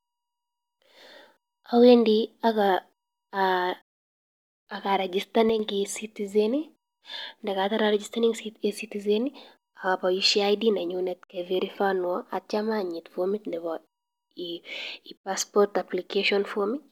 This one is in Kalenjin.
Awendi aka registani en e-citizen, abaishen ID nenyunet ko verified. Anyit form ap passport application,